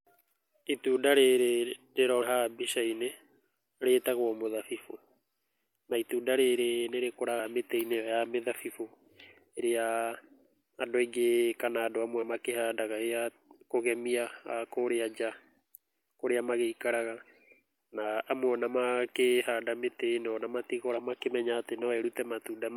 Itunda rĩrĩ ndĩrona haha mbica-inĩ rĩtagwo mũthabibũ na itunda rĩrĩ nĩ rĩkũraga mĩtĩ-inĩ ĩyo ya mĩthabibũ, ĩrĩa andũ aingĩ kana andũ amwe makĩhandaga ĩya kũgemia kũrĩa nja kũrĩa magĩikaraga. Na amwe ona makĩhanda mĩtĩ ĩno ona matikoragwo makĩmenya atĩ no ĩrute matunda